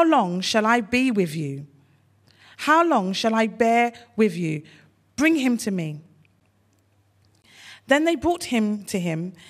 long shall I be with you? How long shall I bear with you? Bring him to me. Then they brought him to him,